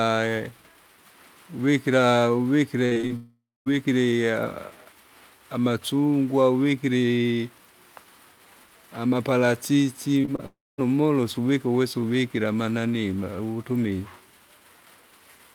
uvikira, uvikira indosu, uvikiria, amasungwa uvikiri amapachichi ma molosu uvike uwesu uvikira amanani na utumile.